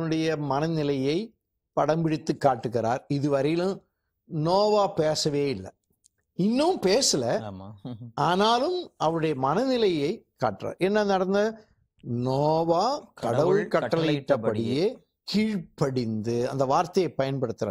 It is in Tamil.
மனநிலையை படம் பிடித்து காட்டுகிறார் இதுவரையிலும் நோவா பேசவே இல்லை இன்னும் பேசல ஆனாலும் அவருடைய மனநிலையை காட்டுறார் என்ன நடந்த நோவா கடவுள் கட்டளையிட்டபடியே கீழ்ப்படிந்து அந்த வார்த்தையை பயன்படுத்துகிறார்